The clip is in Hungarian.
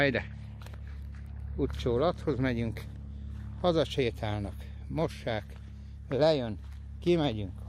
ajde. Utcsólathoz megyünk. Hazasétálnak, mossák, lejön, kimegyünk,